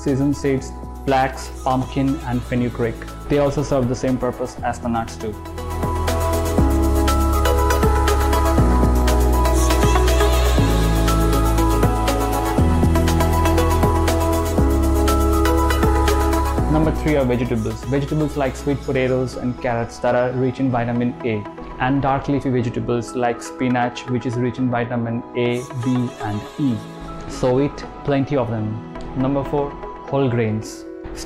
sesame seeds, flax, pumpkin, and fenugreek. They also serve the same purpose as the nuts do. three are vegetables. Vegetables like sweet potatoes and carrots that are rich in vitamin A and dark leafy vegetables like spinach which is rich in vitamin A, B and E. So eat plenty of them. Number 4. Whole grains